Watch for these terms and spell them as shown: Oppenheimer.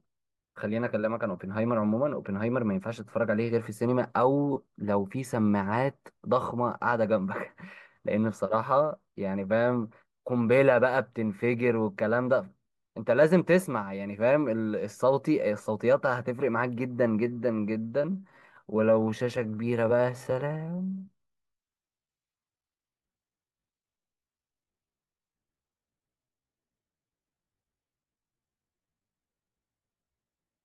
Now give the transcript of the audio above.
خليني اكلمك عن اوبنهايمر عموما اوبنهايمر ما ينفعش تتفرج عليه غير في السينما او لو في سماعات ضخمه قاعده جنبك لان بصراحه يعني فاهم قنبله بقى بتنفجر والكلام ده انت لازم تسمع يعني فاهم ال- الصوتي الصوتيات هتفرق معاك جدا جدا جدا ولو شاشه كبيره بقى سلام